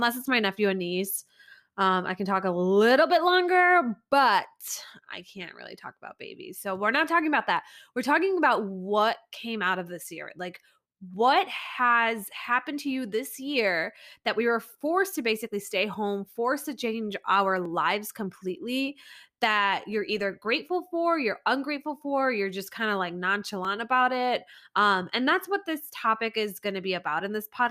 Unless it's my nephew and niece. Um, I can talk a little bit longer, but I can't really talk about babies. So we're not talking about that. We're talking about what came out of this year. Like, what has happened to you this year that we were forced to basically stay home, forced to change our lives completely that you're either grateful for, you're ungrateful for, you're just kind of like nonchalant about it. Um, and that's what this topic is going to be about in this